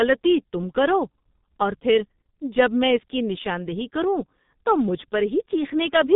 ‏غلطی تم کرو اور پھر جب میں اس کی نشاندہی کروں تو مجھ پر چیخنے کا بھی